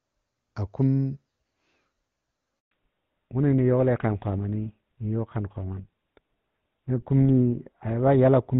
A kum wʊni nə yɔle a kan Kwaamani nə you kan kwaaman na kumni a ba yal a